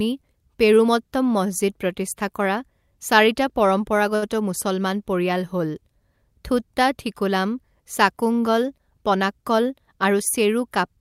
পেৰুমত্তম মছজিদ প্ৰতিষ্ঠা কৰা চাৰিটা পৰম্পৰাগত মুছলমান পৰিয়াল হ'ল থোট্টাথিকুলাম, চাকুংগল, পনাক্কল আৰু চেৰুকাপ্পিল্লী।